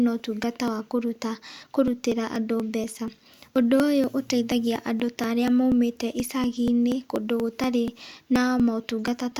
ũtungata wa kũruta kũrutĩra andũ mbeca, ũndũ ũyũ ũteithagia andũ ta arĩa maumĩte icagi-inĩ kũndũ gũtarĩ na motungata ta